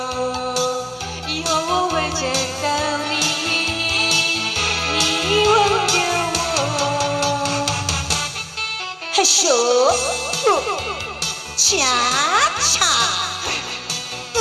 害羞，恰恰。